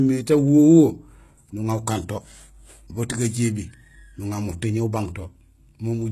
umimé ta wuho wuho; nuŋa ukanto boot gajébi; nuŋa mutiŋi ubang to, mo